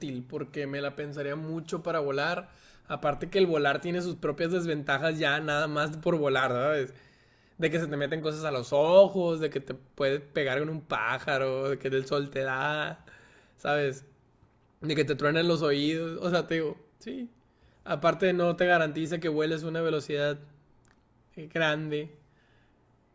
útil porque me la pensaría mucho para volar. Aparte que el volar tiene sus propias desventajas ya nada más por volar, ¿sabes? De que se te meten cosas a los ojos, de que te puedes pegar con un pájaro, de que el sol te da, ¿sabes? De que te truenen los oídos, o sea, te digo, sí. Aparte no te garantiza que vueles a una velocidad eh, grande.